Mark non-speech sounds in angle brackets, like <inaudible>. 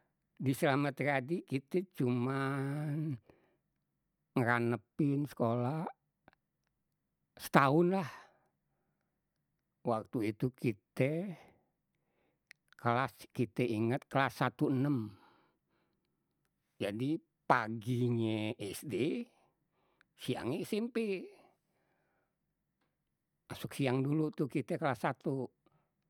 <noise> di slamet riyadi kite cuman ngranepin sekolah setahun lah, waktu itu kite kelas kite inget klas satu enem. Jadi paginye SD siangnye smp, masuk siang dulu tu kite klas satu